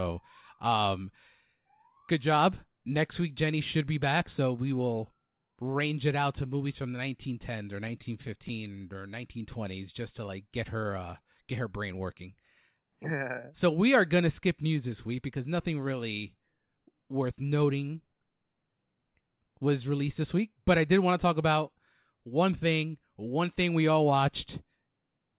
So, um, good job. Next week, Jenny should be back. So we will range it out to movies from the 1910s or 1915 or 1920s just to like get her uh get her brain working. Yeah. so we are going to skip news this week because nothing really worth noting was released this week, but I did want to talk about one thing, one thing we all watched,